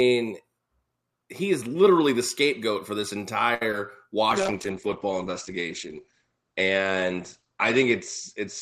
mean, he is literally the scapegoat for this entire Washington yep. football investigation. And I think it's it's